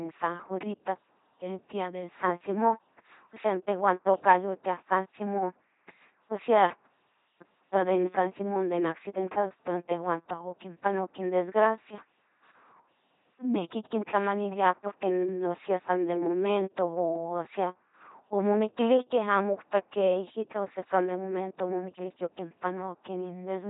nin san juditas el día del san simón osea en tejan toka ayutea san simón osea toa de nin san simón de nin accidentados pero en tejuan toa jukin pano kin desgracia neki kintlamanila por que osea san de momento osea ikilike amo take hitla osea san de momento ikilike okin pano kin